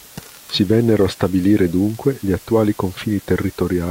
Si vennero a stabilire dunque gli attuali confini territoriali